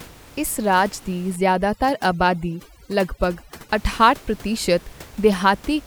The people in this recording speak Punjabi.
ਇਸ ਰਾਜ ਦੀ ਜ਼ਿਆਦਾਤਰ ਆਬਾਦੀ, ਲਗਭਗ ਅਠਾਹਠ ਪ੍ਰਤੀਸ਼ਤ, ਦਿਹਾਤੀ